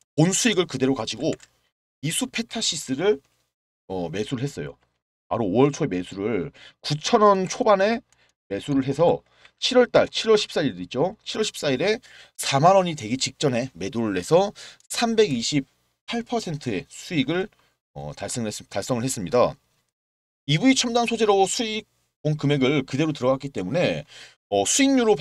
본 수익을 그대로 가지고 이수 페타시스를 어, 매수를 했어요. 바로 5월 초에 매수를 9천원 초반에 매수를 해서 7월달 7월 14일 있죠. 7월 14일에 4만원이 되기 직전에 매도를 해서 320 8%의 수익을 어, 달성했, 달성을 했습니다. EV 첨단 소재로 수익 본 금액을 그대로 들어갔기 때문에 어, 수익률로